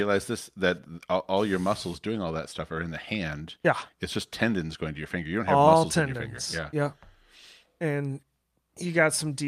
realize this that all, your muscles doing all that stuff are in the hand. Yeah. It's just tendons going to your finger. You don't have all muscles tendons. in your finger. Yeah. Yeah. And you got some